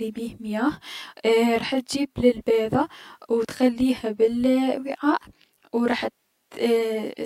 بيه مياه اي- راح تجيب البيضة، راح تخليها بالوعاء و راح ت ايي-